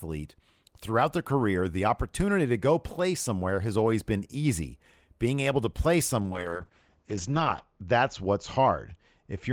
athlete, throughout their career, the opportunity to go play somewhere has always been easy. Being able to play somewhere is not. That's what's hard. If